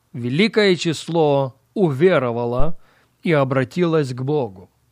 Великое число уверовало и обратилось к Богу.